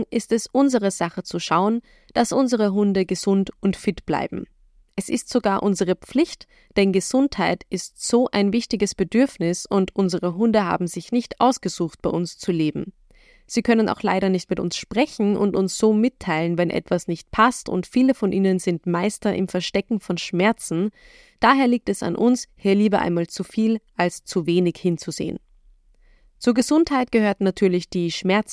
ist es unsere Sache zu schauen, dass unsere Hunde gesund und fit bleiben. Es ist sogar unsere Pflicht, denn Gesundheit ist so ein wichtiges Bedürfnis und unsere Hunde haben sich nicht ausgesucht, bei uns zu leben. Sie können auch leider nicht mit uns sprechen und uns so mitteilen, wenn etwas nicht passt, und viele von ihnen sind Meister im Verstecken von Schmerzen. Daher liegt es an uns, hier lieber einmal zu viel als zu wenig hinzusehen. Zur Gesundheit gehört natürlich die